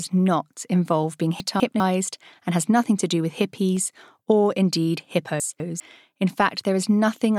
does not involve being hypnotized and has nothing to do with hippies or indeed hippos. In fact, there is nothing